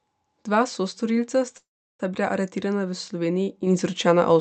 Dva sostorilca sta bila aretirana v Sloveniji in izročena